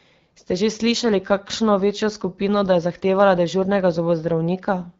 Ste že slišali kakšno večjo skupino, da je zahtevala dežurnega zobozdravnika?